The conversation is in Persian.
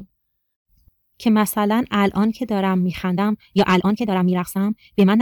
که مثلا الان که دارم میخندم یا الان که دارم میرخسم به من